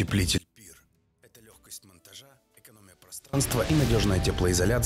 утеплитель «Пир» – это легкость монтажа, экономия пространства и надежная теплоизоляция